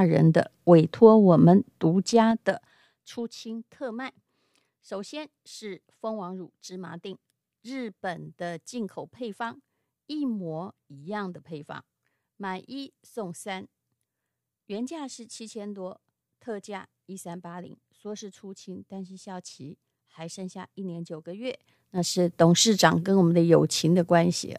人的委托我们独家的出清特卖。首先是蜂王乳芝麻锭，日本的进口配方，一模一样的配方，买一送三，原价是七千多，特价一三八零，说是出清，但是效期。还剩下一年九个月，那是董事长跟我们的友情的关系。